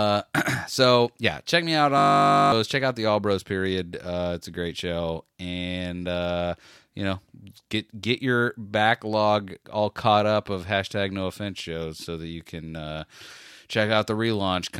so yeah, check me out on Bros. Check out the All Bros. period. Uh, it's a great show, and uh, you know, get get your backlog all caught up of hashtag no offense shows so that you can uh, check out the relaunch